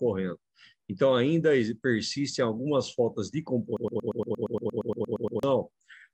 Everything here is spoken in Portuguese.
ocorrendo. Então, ainda persistem algumas faltas de componente, situação,